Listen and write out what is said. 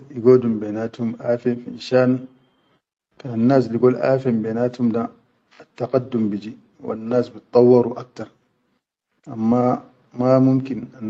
igodu benatum afe finshan kan nas bigod afe bennatum da attaqaddum biji wa nas bigdaurawo akhtar amma ma mukin